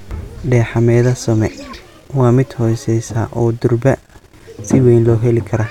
dexamethasone waa mid hooseeya oo durba si weyn loo heli karo.